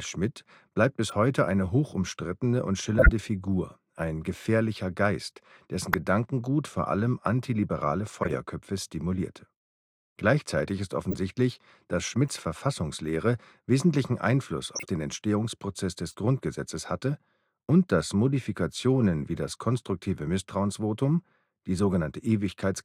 Schmidt bleibt bis heute eine hochumstrittene und schillernde Figur, ein gefährlicher Geist, dessen Gedankengut vor allem antiliberale Feuerköpfe stimulierte. Gleichzeitig ist offensichtlich, dass Schmidts Verfassungslehre wesentlichen Einfluss auf den Entstehungsprozess des Grundgesetzes hatte und dass Modifikationen wie das konstruktive Misstrauensvotum die sogenannte Ewigkeitsklausel